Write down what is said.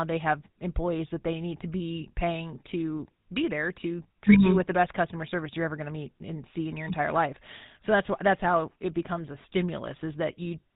they have employees that they need to be paying to be there to treat mm-hmm. you with the best customer service you're ever going to meet and see in your entire life. So that's that's how it becomes a stimulus is that you